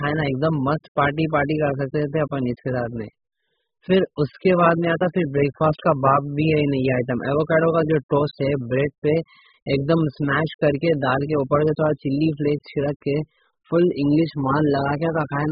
کھائے نا، اکدم مست، پارٹی پارٹی کر سکتے تھے ہم۔ اس کے ساتھ میں پھر اس کے بعد میں آتا، پھر بریکفاسٹ کا باب بھی ہے: ایووکاڈو ٹوسٹ، بریڈ پہ اکدم اسمیش کر کے ڈال کے، اوپر سے تھوڑا چلی فلیکس چھڑک کے، فل انگلش مال لگا کے آتا، کھائے